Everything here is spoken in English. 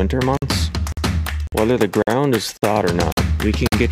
winter months? Whether the ground is thawed or not, we can get your